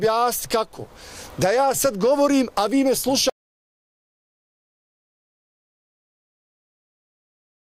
objasniti kako. Da ja sad govorim, a vi me slušate